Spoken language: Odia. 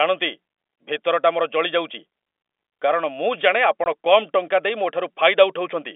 ଜାଣନ୍ତି, ଭିତରଟା ମୋର ଜଳି ଯାଉଚି, କାରଣ ମୁଁ ଜାଣେ ଆପଣ କମ୍ ଟଙ୍କା ଦେଇ ମୋଠାରୁ ଫାଇଦା ଉଠଉଛନ୍ତି।